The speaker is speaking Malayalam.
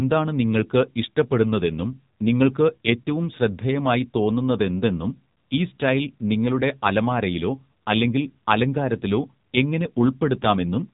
എന്താണ് നിങ്ങൾക്ക് ഇഷ്ടപ്പെടുന്നതെന്നും നിങ്ങൾക്ക് ഏറ്റവും ശ്രദ്ധേയമായി തോന്നുന്നതെന്തെന്നും ഈ സ്റ്റൈൽ നിങ്ങളുടെ അലമാരയിലോ അല്ലെങ്കിൽ അലങ്കാരത്തിലോ എങ്ങനെ ഉൾപ്പെടുത്താമെന്നും